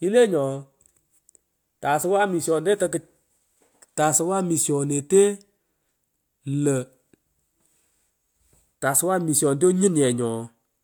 ilenyi ooh tasuwan mishonete toku tasuwan mishonete lokumang tosubeana mishoriete onyunnyenyi ooh